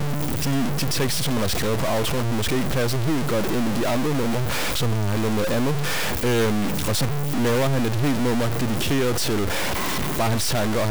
de, de tekster, som han har skrevet på outroen, har måske ikke passet helt godt ind i de andre numre, som har handlet om noget andet. Øhm, og så laver han et helt nummer dedikeret til bare hans tanker og